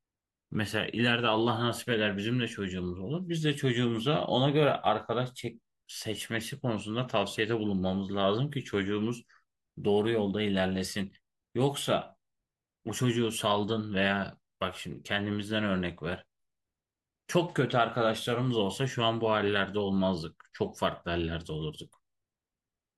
mesela ileride Allah nasip eder bizim de çocuğumuz olur. Biz de çocuğumuza ona göre arkadaş çek- seçmesi konusunda tavsiyede bulunmamız lazım ki çocuğumuz doğru yolda ilerlesin. Yoksa o çocuğu saldın veya bak şimdi kendimizden örnek ver. Çok kötü arkadaşlarımız olsa şu an bu hallerde olmazdık. Çok farklı hallerde olurduk.